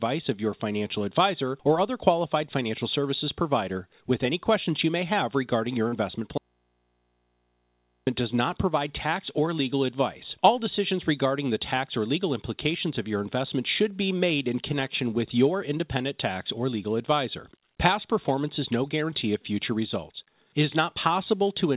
advice of your financial advisor or other qualified financial services provider with any questions you may have regarding your investment planning. does not provide tax or legal advice. All decisions regarding the tax or legal implications of your investment should be made in connection with your independent tax or legal advisor. Past performance is no guarantee of future results. It is not possible to